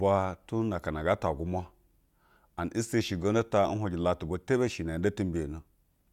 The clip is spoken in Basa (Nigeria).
nubwa tun na akano ngaa ta gwumwa. And nsheshi ugondu ata and nhwuje ulatu bwa tebiye she iyi ne ya nda timbiyono.